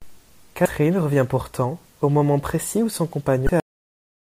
Catherine revient pourtant, au moment précis où son compagnon fait